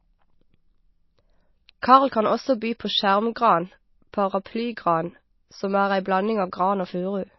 Karl kan også by på skjermgran (paraplygran) , som er ei blanding av gran og furu.